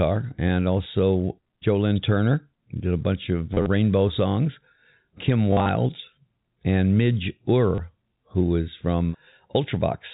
guitar, and also Joe Lynn Turner did a bunch of uh, rainbow songs. Kim Wilde and Midge Ure, who was from Ultravox.